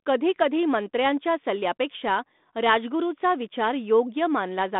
कधीकधी मंत्र्यांच्या सल्ल्यापेक्षा राजगुरुचा विचार योग्य मानला